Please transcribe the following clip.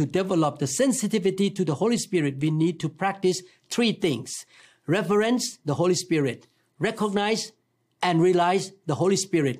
to develop the sensitivity to the Holy Spirit, we need to practice three things. Reverence the Holy Spirit, recognize and realize the Holy Spirit